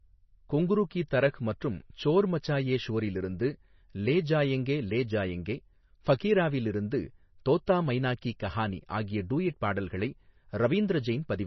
குங்ரூ கி தரஹ்' மற்றும் சோர் மச்சாயே ஷோரில் இருந்து 'லே ஜாயெங்கே லே ஜாயெங்கே', ஃபகீராவில் இருந்து 'தோத்தா மைனா கி கஹானி' ஆகிய டூயட் பாடல்களை ரவீந்திர ஜெயின் பதிவு